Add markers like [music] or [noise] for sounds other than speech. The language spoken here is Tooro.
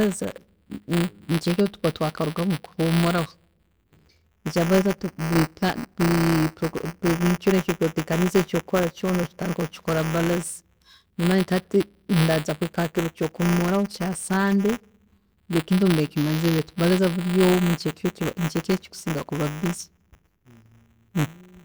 Baraza ni- nikyo ekiro ekitukuba twakaruga kuhumuraho, ekyabaraza buri buri ekiro eki orikweteekaniza buri eki orikukora kyoona oyeteekaniza okikora baraza nomanya nti hati ndaaza kuhika hakiro kyokuhuumura kya Sunday buri kintu mbe nkimazire baitu baraza buri omu nikyo nikyo ekiro ekikusinga kuba busy. [hesitation]